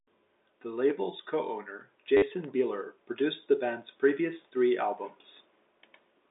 The label's co-owner, Jason Bieler, produced the band's previous three albums.